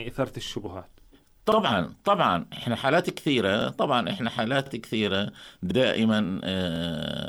إثارة الشبهات طبعا طبعا احنا حالات كثيره طبعا احنا حالات كثيره دائما آه،